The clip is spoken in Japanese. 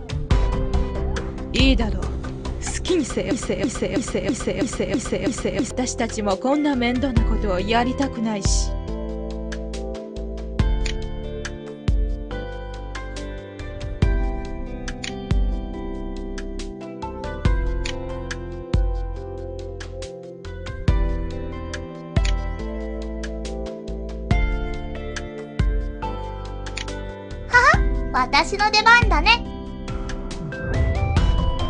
いいだろう。好きにせよ。私たちもこんな面倒なことをやりたくないし。